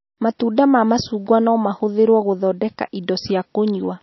Matunda ma macungwa no mahũthĩrwo gũthondeka indo cia kũnyua